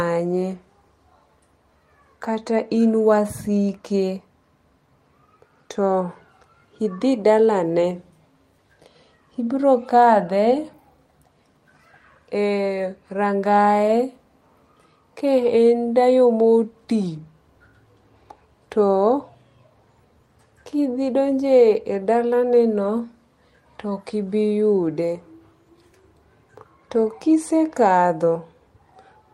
manye kata in wasike to idhi dalane ibiro kadhe e rangae ka en dayo moti to kidhi donje e dala ne no to ok ibi yude. To kisekadho